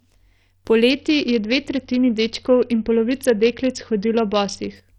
Poleti je dve tretjini dečkov in polovica deklic hodilo bosih.